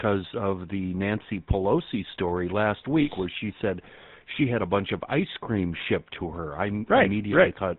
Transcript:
because of the Nancy Pelosi story last week, where she said she had a bunch of ice cream shipped to her. I right, immediately right. thought,